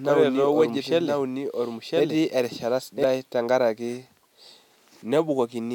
Ore too wuejitn nauni ormushele ,netii erishata sidai tenkaraki nebukokini